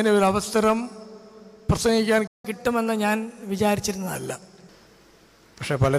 ഒരു അവസരം പ്രസംഗിക്കാൻ കിട്ടുമെന്ന് ഞാൻ വിചാരിച്ചിരുന്നതല്ല പക്ഷേ പലരും